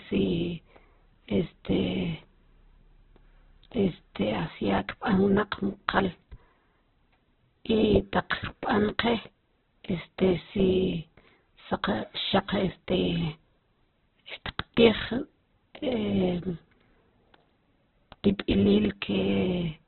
si este este asiad kb'an wnaq mu qal i taq qb'an qe este si saqa xaq este xtiqtij tib'ilil ke